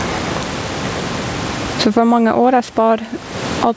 Så for mange år jeg spar alt